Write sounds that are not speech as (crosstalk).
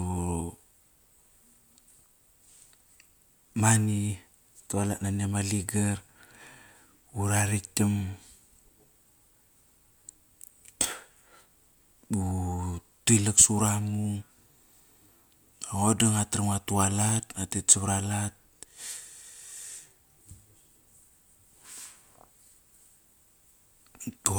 (hesitation) mani utualat nani ama ligar. Ura raktgam, utilak sura mung, ngo do ngu tram ngua tualat, ngua tet savar alat.